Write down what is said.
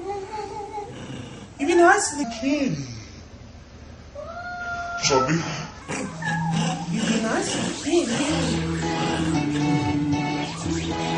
You be nice to the kitty. Fluffy. You be nice to the kitty.